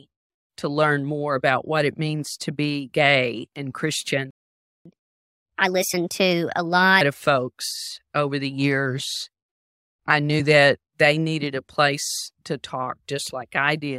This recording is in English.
to learn more about what it means to be gay and Christian. I listened to a lot of folks over the years. I knew that they needed a place to talk just like I did.